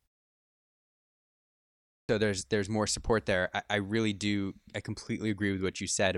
so there's there's more support there. I, I, really do. I completely agree with what you said